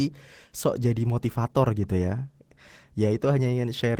sok jadi motivator gitu ya Ya itu hanya ingin sharing